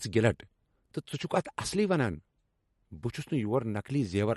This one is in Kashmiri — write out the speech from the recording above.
گلٹھ، تہٕ ژٕ چھکھٕ اتھ اصلی ونان؟ بہٕ چھس نہٕ یور نقلی زیور